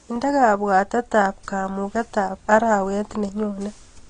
Indee kabwatetap kamung'etap arawet nenyone.